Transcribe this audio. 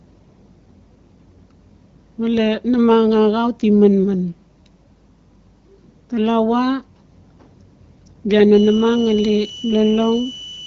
male namang axan ti manman talawa bia no namang angali lolong